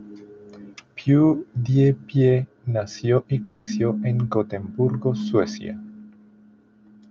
PewDiePie nació y creció en Gotemburgo, Suecia.